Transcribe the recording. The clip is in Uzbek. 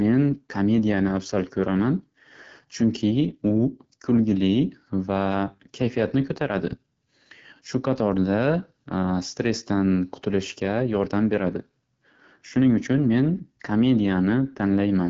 men qomediani afzal ko'raman. Chunki u kulgili va kayfiyatni ko'taradi. Shu qatorda, stresdan qutilishga yordam beradi. Shuning uchun men qomediani tanlayman.